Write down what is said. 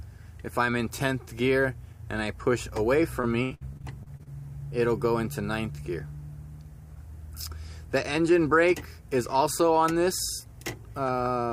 If I'm in 10th gear and I push away from me, it'll go into 9th gear. The engine brake is also on this uh,